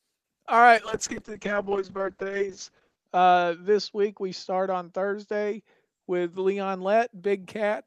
All right, let's get to the Cowboys' birthdays. Uh, this week we start on Thursday with Leon Lett, Big Cat,